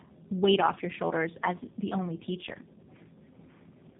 weight off your shoulders as the only teacher?